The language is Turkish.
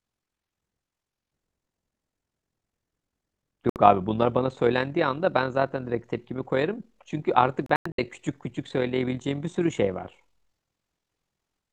Yok abi bunlar bana söylendiği anda ben zaten direkt tepkimi koyarım. Çünkü artık ben de küçük küçük söyleyebileceğim bir sürü şey var.